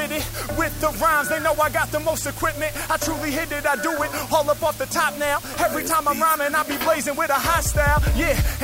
it. With the rhymes, they know I got the most equipment. I truly hit it, I do it all up off the top now. Every time I'm rhyming, I be blazing with a high style. Yeah,